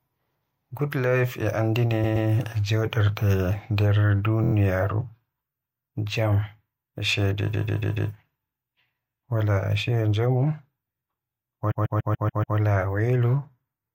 Good life e andine e jadorde nder duniyaaru e jaamu e ceede. Wala ciya jaamu, wala welo